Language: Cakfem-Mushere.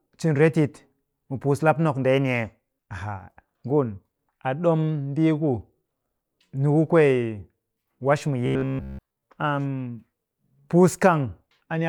cin retyit mu puus lapnok ndeeni ee? Hah ngun, a ɗom mbii ku niku kwee wash mu yil maan. puus kang, a ni